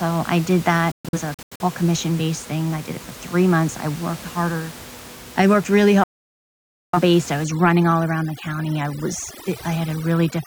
So I did that. It was a all commission based thing. I did it for three months. I worked harder I worked really hard, based. I was running all around the county. I was, I had a really